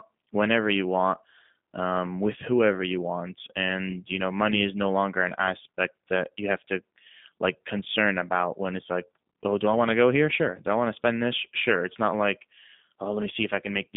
whenever you want, um, with whoever you want, and you know money is no longer an aspect that you have to like concern about when it's like, oh, do I want to go here? Sure. Do I want to spend this? Sure. It's not like oh, let me see if I can make